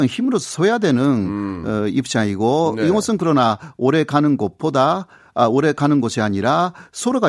힘으로 서야 되는 음. 어, 입장이고 네. 이것은 그러나 오래 가는 것보다 아, 오래 가는 것이 아니라 서로가